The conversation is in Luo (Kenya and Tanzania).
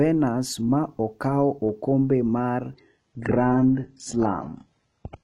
Venus ma okaw okombe mar Grand Slam.